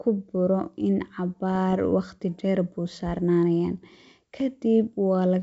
ku buro ,in cabaar waqti dher buu sarananayaa, kadib waa laga